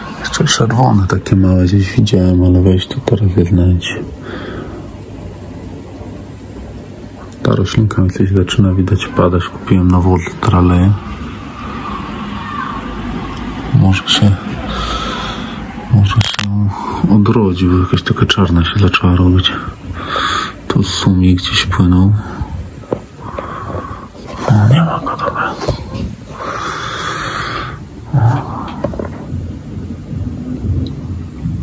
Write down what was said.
jeszcze czerwone takie małe gdzieś widziałem, ale weź to teraz je Ta roślinka mi coś zaczyna widać padać. Kupiłem na wodę leje. Może się może się odrodził, jakaś taka czarna się zaczęła robić. Tu z sumie gdzieś płynął.